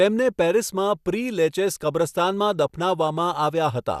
તેમને પેરિસમાં Pere Lachaise કબ્રસ્તાનમાં દફનાવવામાં આવ્યા હતા.